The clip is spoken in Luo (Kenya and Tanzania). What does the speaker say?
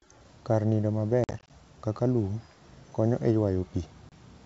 Kar nindo maber, kaka lum, konyo e ywayo pi.